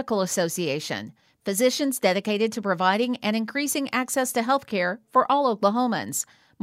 Medical Association, physicians dedicated to providing and increasing access to health care for all Oklahomans.